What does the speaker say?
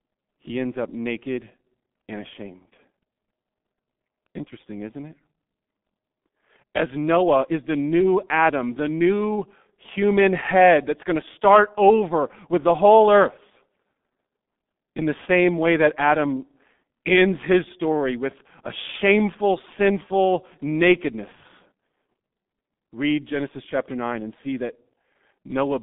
he ends up naked and ashamed. Interesting, isn't it? as Noah is the new Adam, the new human head that's going to start over with the whole earth. In the same way that Adam ends his story with a shameful, sinful nakedness. Read Genesis chapter 9 and see that Noah